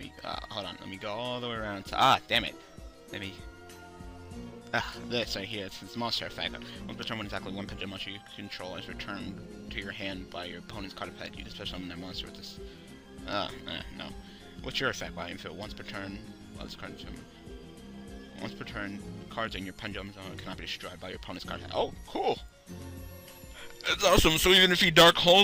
me, uh, hold on, let me go all the way around to, ah, damn it. Let me, ah, this right here, it's his monster effect. Once per turn, when exactly one Pidgeot monster you control is returned to your hand by your opponent's card effect, you can special summon that monster with this, ah, eh, no. What's your effect? Well, if it once per turn, well, it's card Once per turn, cards in your pendulum zone uh, cannot be destroyed by your opponent's card. Oh, cool! That's awesome, so even if he dark holes